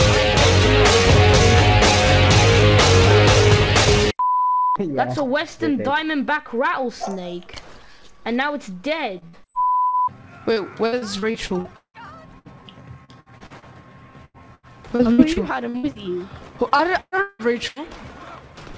That's a western diamondback rattlesnake. And now it's dead. Wait, where's Rachel? Where's I Rachel? you had him with you. Well, I, don't, I don't have Rachel.